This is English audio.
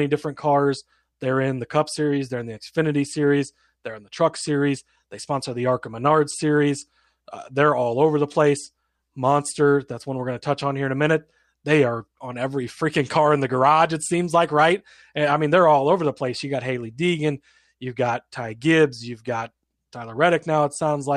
different cars? They're in the Cup Series, they're in the Xfinity Series, they're in the Truck Series. They sponsor the Arca Menards Series. Uh, they're all over the place. Monster, that's one we're going to touch on here in a minute they are on every freaking car in the garage, it seems like, right? Eh, I mean, they're all over the place. You got Hailie Deegan, you've got Ty Gibbs, you've got Tyler Reddick now, it sounds